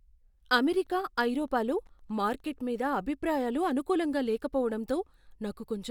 America, ఐరోపాలో market మీద అభిప్రాయాలు అనుకూలంగా లేకపోవటంతో నాకు కొంచెం